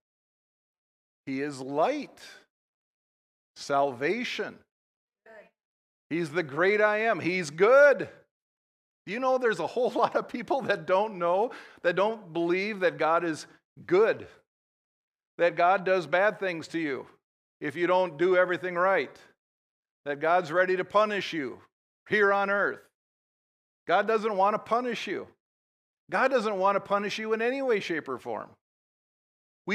He is light, salvation. He's the great I am. He's good. You know, there's a whole lot of people that don't know, that don't believe that God is good, that God does bad things to you if you don't do everything right, that God's ready to punish you here on earth. God doesn't want to punish you. God doesn't want to punish you in any way, shape, or form. We